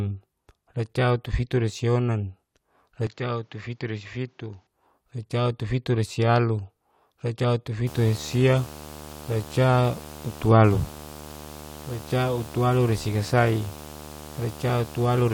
racautufituresionan, racautufituresifitu, racautufituresialu, racautufituresisia, racautualu, racautualuresikasai, racautualuresiroti,